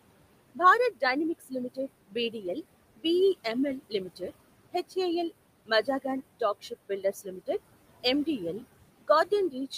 Bharat dynamics limited BDL, BEML limited, HAL, Mazagon dock ship builders limited MDL, garden reach ship